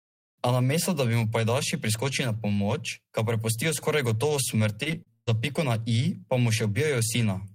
A namesto da bi mu pajdaši priskočili na pomoč, ga prepustijo skoraj gotovi smrti, za piko na i pa mu še ubijejo sina.